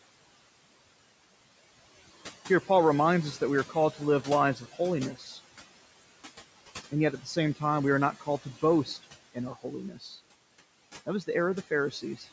here, Paul reminds us that we are called to live lives of holiness. And yet, at the same time, we are not called to boast in our holiness. That was the error of the Pharisees.